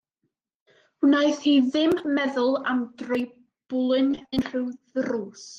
Wnaeth hi ddim meddwl am droi bwlyn unrhyw ddrws.